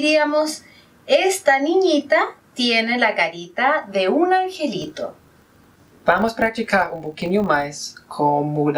diríamos, esta niñita tiene la carita de un angelito. Vamos a practicar un poquito más con